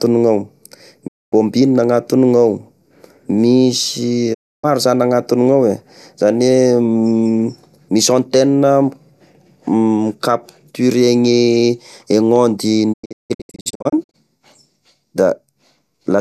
agnatinao, bombine agnatinao, misy maro zany agnatinao e! Zany hoe misy antenne micapturé gne onde gne television agny, da